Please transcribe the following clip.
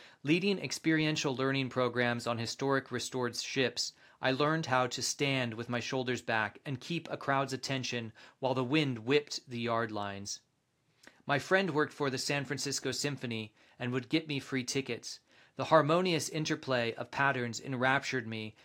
Leading experiential learning programs on historic restored ships, I learned how to stand with my shoulders back and keep a crowd's attention while the wind whipped the yard lines. My friend worked for the San Francisco Symphony and would get me free tickets. The harmonious interplay of patterns enraptured me